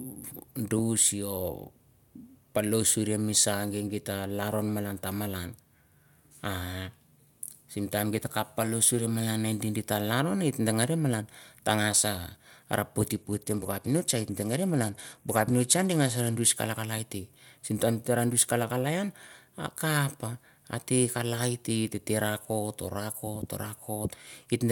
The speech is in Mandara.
du shi oh. paloh surr hi missah. geh gita laron malan yah. malan han. Sim time time geh tah kaph pah loh surr ih malan han dih teh laronn. hite dangere malan tah dangash sha rha phat puhat teh buh capaist hait tah dangereh buh capmist han dish gash kalai teh. Simi time tah rah dis kalai han akaph hateh kalai teh. Teh teh rakot oh rakot, git